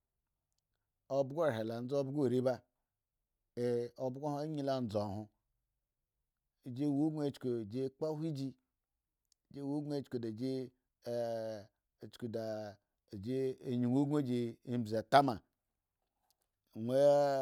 ehre la za ogbo oriba ah obgo hwoh ayi la za ohwo ji wo ogun me chuku da ji ko hwo mbi, chuku da ji yun ogun ji ibzi ta ma